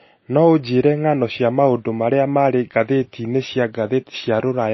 no ũnjĩĩre ng'ano cia maũndũ marĩa marĩ ngathĩti-inĩ cia ngathĩti cia rũraya